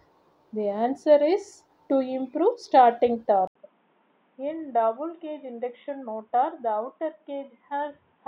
The answer is to improve starting torque. In double cage induction motor, the outer cage has